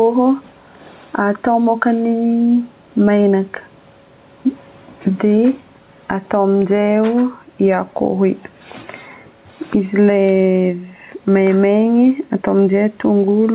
akoho: atao mokony menaka, dia atao aminjay eo i akoho igny. Izy ilay f- maimaigny, atao aminjay tongolo,